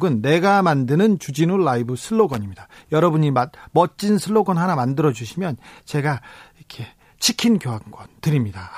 내가 만드는 주진우 라이브 슬로건입니다. 여러분이 맛, 멋진 슬로건 하나 만들어 주시면 제가 이렇게 치킨 교환권 드립니다.